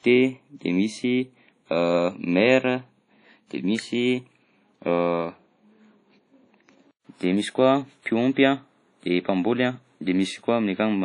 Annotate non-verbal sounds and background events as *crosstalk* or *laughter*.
de misy *hesitation* maire, de misy *hesitation* de misy koa mpiompy a, de mpamboly a, de misy koa aminay akagny